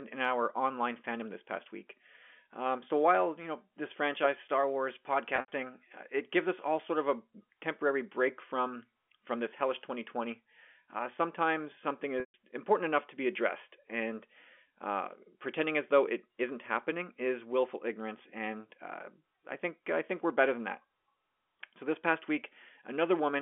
in our online fandom this past week. Um, so while you know this franchise, Star Wars podcasting, uh, it gives us all sort of a temporary break from from this hellish 2020. Uh, sometimes something is important enough to be addressed, and uh, pretending as though it isn't happening is willful ignorance. And uh, I think I think we're better than that. So, this past week, another woman